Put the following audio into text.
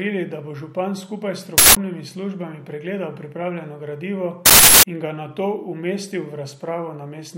da bo župan skupaj s strokovnimi službami pregledal pripravljeno gradivo in ga nato umestil v razpravo na mestni